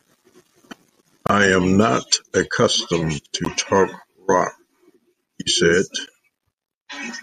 'I am not accustomed to talk rot,' he said.